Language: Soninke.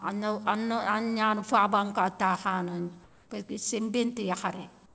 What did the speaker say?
a na niane fabanka takhana nia parce que sénbé nte yakharé.